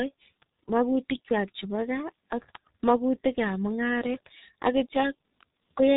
magutik chwak chebo Gai ak makutik ab mungaret akitya koyai